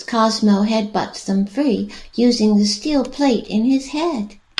Cosmo head-butts them free, using the steel plate in his head.